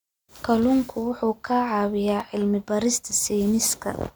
Kalluunku wuxuu ka caawiyaa cilmi-baarista sayniska.